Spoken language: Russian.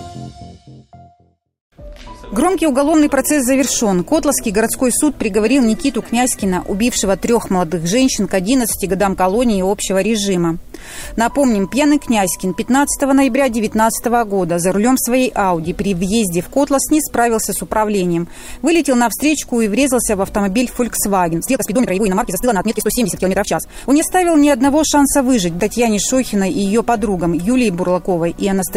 Громкий уголовный процесс завершен. Котловский городской суд приговорил Никиту Князькина, убившего трех молодых женщин, к 11 годам колонии общего режима. Напомним, пьяный Князькин 15 ноября 2019 года за рулем своей «Ауди» при въезде в Котлас не справился с управлением. Вылетел на встречку и врезался в автомобиль Volkswagen. Стрелка спидометра его иномарки застыла на отметке 170 км в час. Он не оставил ни одного шанса выжить Татьяне Шохиной и ее подругам Юлии Бурлаковой и